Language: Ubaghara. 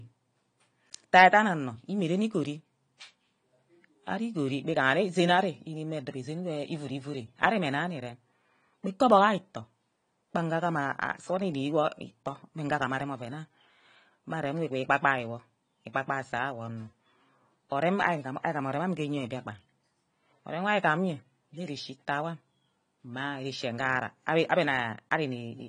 daiden onor imeren isori, agigor wor iganne yene sen ari inim edubor sen weh inuro ivuro ari mme nna nirem, gba ite obork ayo itoh gbang ga agama sughuren ikbiwor itoh won nge agama- gama arem oven nna mma arem wor igi-gbai woi, igbai-gbai asawor mme orume, ari gam orime amin ke eyorho biakpan orem wor gam iye mme erechi ita wor mma erechi ngara abbe na ari nne